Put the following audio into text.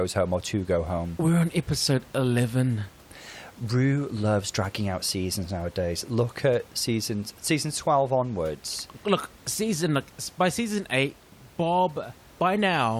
goes home or two go home. We're on episode 11. Rue loves dragging out seasons nowadays. Look at seasons season 12 onwards. Look, season look by season 8, Bob by now